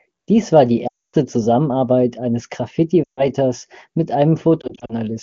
Dies war die erste Zusammenarbeit eines Graffiti-Writers mit einem Fotojournalisten.